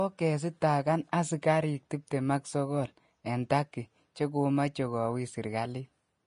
Kogesitagan asigarik 29 en turkey che komache kowis serkalit.